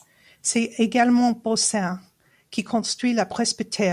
C'est également Bossan qui construit le presbytère